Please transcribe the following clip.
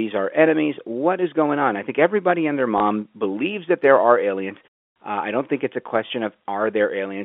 these our enemies? What is going on? I think everybody and their mom believes that there are aliens. Uh, I don't think it's a question of are there aliens.